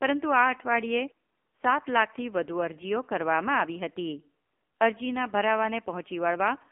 પરંતુ આ અઠવાડિયે સાત લાખથી વધુ અરજીઓ કરવામાં આવી હતી અરજીના ભરાવાને પહોંચી વળવા